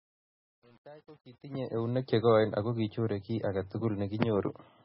Eng tai, kitinye eunek che koen akichorei kiy aketukul nekinyoru